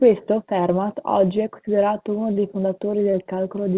questo Fermat oggi è considerato uno dei fondatori del calcolo